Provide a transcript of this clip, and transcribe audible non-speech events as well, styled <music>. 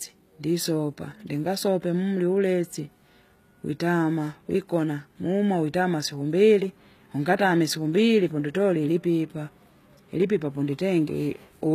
ndisopa, ndingasope mmuli uvulezi, <noise> witama wikona mumo witama siku mbili, ungatame isiku mbili konditore ilipipa. Ilipipa punditenge i-